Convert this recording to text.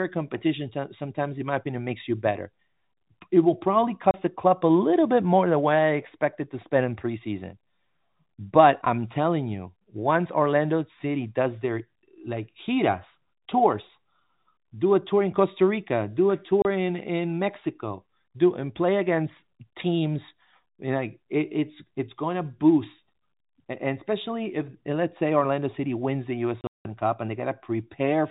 competition t- sometimes in my opinion makes you better it will probably cost the club a little bit more than what i expected to spend in preseason but i'm telling you once orlando city does their like giras tours do a tour in costa rica do a tour in in mexico do and play against teams you know, it, it's it's going to boost, and especially if let's say Orlando City wins the U.S. Open Cup and they got to prepare